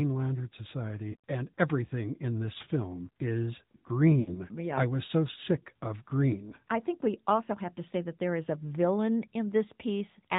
Lantern Society, and everything in this film is green. Yeah. I was so sick of green. I think we also have to say that there is a villain in this piece,